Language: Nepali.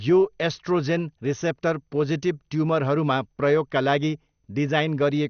यो एस्ट्रोजेन रिसेप्टर पोजिटिभ ट्युमरहरूमा प्रयोगका लागि डिजाइन गरिएको